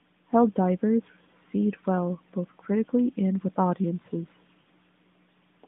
"Hell Divers" was received well both critically and with audiences.